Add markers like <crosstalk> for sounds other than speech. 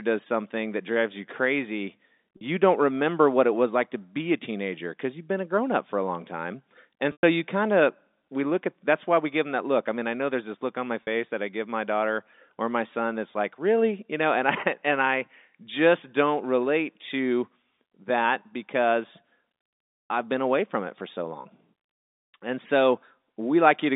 does something that drives you crazy, you don't remember what it was like to be a teenager because you've been a grown up for a long time. And you kind of, we look at, that's why we give them that look. I mean, I know there's this look on my face that I give my daughter or my son that's like, really? You know, and <laughs> I, and I just don't relate to, that because I've been away from it for so long. And so we like you to